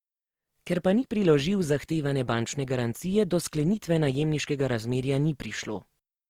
Ker pa ni priložil zahtevane bančne garancije, do sklenitve najemniškega razmerja ni prišlo.